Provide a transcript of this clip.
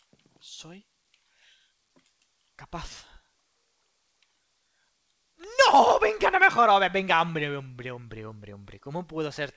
soy capaz. ¡No! ¡Venga, no me jorobes! Venga, hombre, hombre, hombre, hombre, hombre. ¿Cómo puedo ser